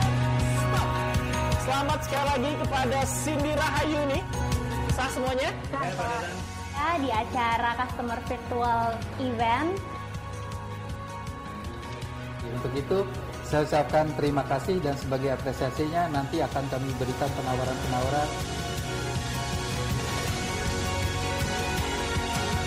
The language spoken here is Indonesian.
Selamat sekali lagi kepada Cindy Rahayu nih. Sah semuanya? Ya, di acara customer virtual event. Untuk itu, saya ucapkan terima kasih dan sebagai apresiasinya nanti akan kami berikan penawaran-penawaran